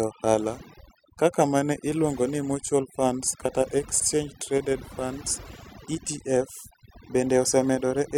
ohala - kaka ma ne iluongo ni mutual funds kata exchange-traded funds (ETF) - bende osemedore